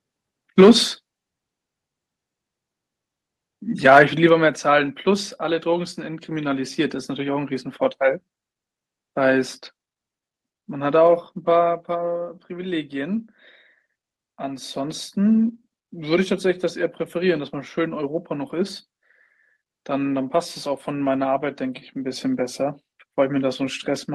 Plus, ja, ich würde lieber mehr zahlen. Plus, alle Drogen sind entkriminalisiert. Das ist natürlich auch ein Riesenvorteil. Das heißt, man hat auch ein paar, paar Privilegien. Ansonsten würde ich tatsächlich das eher präferieren, dass man schön in Europa noch ist. Dann, dann passt es auch von meiner Arbeit, denke ich, ein bisschen besser, bevor ich mir da so einen Stress mache